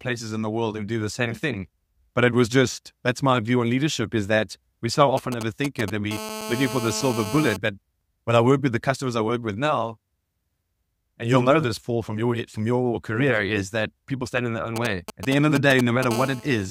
places in the world and do the same thing. But it was just that's my view on leadership is that we so often overthink it that we looking for the silver bullet. But when I work with the customers I work with now, and you'll know this fall from your from your career is that people stand in their own way. At the end of the day, no matter what it is,